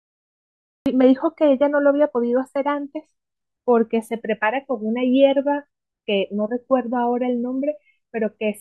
fui, me dijo que ella no lo había podido hacer antes porque se prepara con una hierba que no recuerdo ahora el nombre, pero que